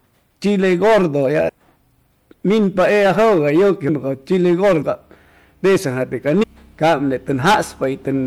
chile gurdo minpa ella juga yuquijuga papu chile gurdo cab tesa jate ca cab net tun jaspa y tun